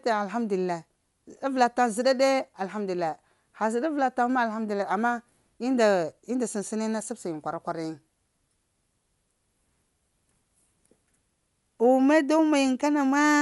ka alhamdulillahi avəla taŋ zeɗe ka alhamdulillahi ha zeɗa avəla taŋu ma alhamdulillahi ama unda səsəna yiŋ na sabsayiŋ kwara-kwara yiŋ, wume da wuma yiŋ ka na ma,